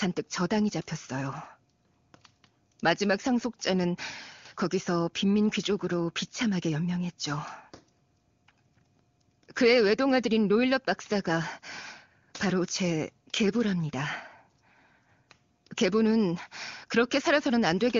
잔뜩 저당이 잡혔어요. 마지막 상속자는 거기서 빈민 귀족으로 비참하게 연명했죠. 그의 외동아들인 로일럿 박사가 바로 제 계부랍니다. 계부는 그렇게 살아서는 안